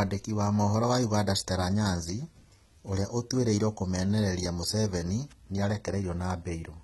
Mwandĩki wa mohoro wa Uganda Stella Nyanzi, ũrĩa ũtuĩrĩirwo kũmenereria Museveni, nĩ arekereirio na bail